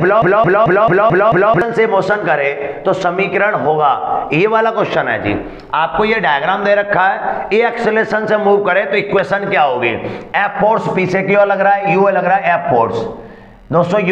से मोशन करे तो समीकरण होगा ये वाला क्वेश्चन है जी आपको ये डायग्राम दे रखा है ए एक्सलेशन से मूव करे तो इक्वेशन क्या होगी एफ फोर्स पीछे की ओर लग रहा है यू लग रहा है एफ फोर्स दोस्तों यू